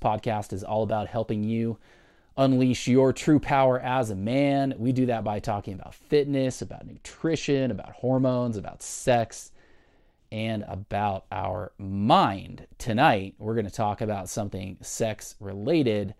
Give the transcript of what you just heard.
podcast is all about helping you unleash your true power as a man. We do that by talking about fitness, about nutrition, about hormones, about sex, and about our mind. Tonight, we're going to talk about something sex related.